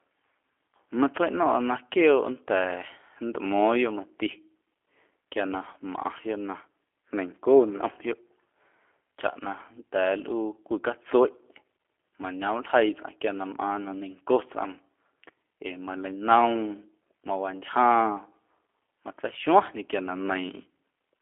Matseiꞌno̱o̱ⁿꞌa na quiooꞌ nnda̱a̱ nntꞌmo̱o̱ⁿyoꞌ mati quia na mꞌaⁿyoꞌ na neiⁿnco nꞌomyoꞌ chaꞌ na nnda̱a̱ nlꞌuu cwii catsueꞌ mañoomꞌ nljeii tsꞌaⁿ quia na mꞌaaⁿ na neiⁿnco tsꞌoom ee maleinoom, mawantyjaaⁿ, matseixuaⁿ quia na neiiⁿꞌeⁿ